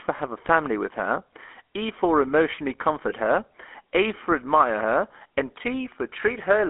for have a family with her, E for emotionally comfort her, A for admire her, and T for treat her